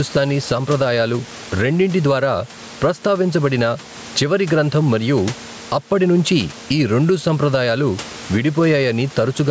హిందుస్తానీ సంప్రదాయాలు రెండింటి ద్వారా ప్రస్తావించబడిన చివరి గ్రంథం మరియు అప్పడినుంచి ఈ రెండు సంప్రదాయాలు విడిపోయాయని తరచుగా